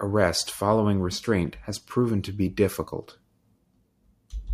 arrest following restraint has proven to be difficult.